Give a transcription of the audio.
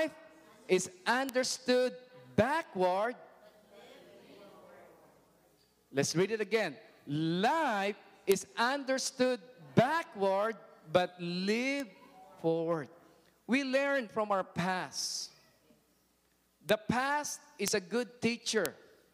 is understood backward. Let's read it again. Life is understood backward, but live forward. We learn from our past. The past is a good teacher,